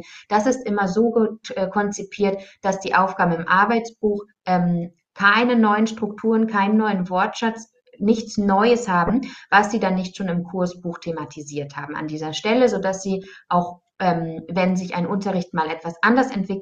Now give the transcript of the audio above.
Das ist immer so gut, äh, konzipiert, dass die Aufgaben im Arbeitsbuch ähm, keine neuen Strukturen, keinen neuen Wortschatz nichts Neues haben, was sie dann nicht schon im Kursbuch thematisiert haben an dieser Stelle, sodass sie auch ähm, wenn sich ein Unterricht mal etwas anders entwickeln